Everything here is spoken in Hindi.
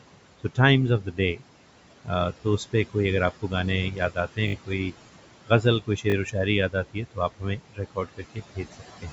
so times of the day तो उस पर कोई अगर आपको गाने याद आते हैं कोई गज़ल कोई शेर व शायरी याद आती है तो आप हमें रिकॉर्ड करके भेज सकते